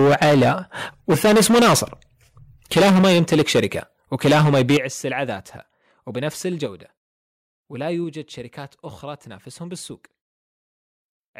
على والثاني اسمه ناصر كلاهما يمتلك شركة وكلاهما يبيع السلعة ذاتها وبنفس الجودة ولا يوجد شركات أخرى تنافسهم بالسوق